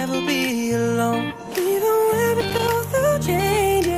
be alone Even when we go through changes,